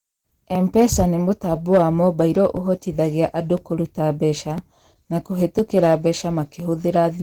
M-Pesa nĩ mũtambo wa mobailo ũhotithagia andũ kũruta mbeca na kũhĩtũkĩra mbeca makĩhũthĩra